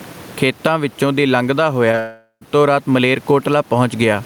ਖੇਤਾਂ ਵਿੱਚੋਂ ਦੀ ਲੰਘਦਾ ਹੋਇਆ ਰਾਤੋ ਰਾਤ ਮਲੇਰਕੋਟਲਾ ਪਹੁੰਚ ਗਿਆ.